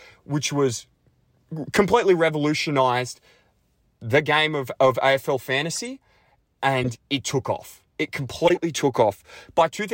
which was completely revolutionized the game of, of AFL fantasy and it took off. It completely took off. By